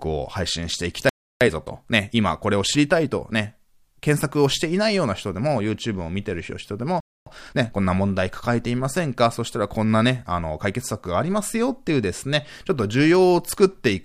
を配信していきたいぞと、ね、今これを知りたいとね、検索をしていないような人でも、YouTube を見てる人でも、ね、こんな問題抱えていませんかそしたらこんなね、あの、解決策がありますよっていうですね、ちょっと需要を作ってい